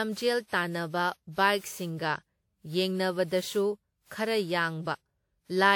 ꯂꯝꯖꯦꯜ ꯇꯥꯟꯅꯕ ꯕꯥꯏꯛꯁꯤꯡꯒ ꯌꯦꯡꯅꯕꯗꯁꯨ ꯈꯔ ꯌꯥꯡꯕ,